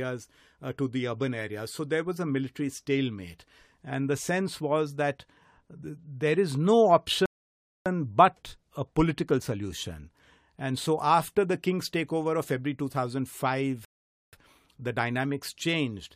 areas uh, to the urban areas. So there was a military stalemate. And the sense was that there is no option but a political solution. And so, after the king's takeover of February 2005, the dynamics changed,